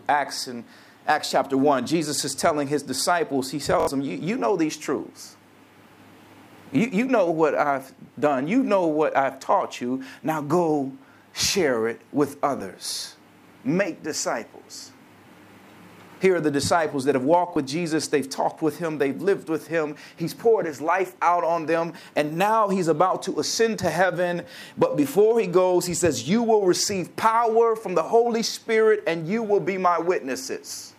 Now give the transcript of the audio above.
Acts and Acts chapter 1. Jesus is telling his disciples, he tells them, You, you know these truths. You, you know what I've done. You know what I've taught you. Now go share it with others. Make disciples. Here are the disciples that have walked with Jesus, they've talked with him, they've lived with him, he's poured his life out on them, and now he's about to ascend to heaven. But before he goes, he says, You will receive power from the Holy Spirit, and you will be my witnesses.